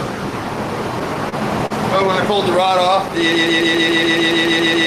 But oh, when I pulled the rod off, the